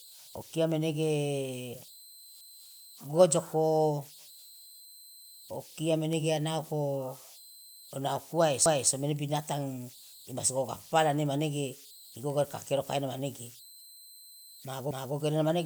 okia menege gojoko okia menege ya naoko onaokuwa e so mene binatang imasgogapala ne manege igogere ka akeroka ena manege ma gogerena mane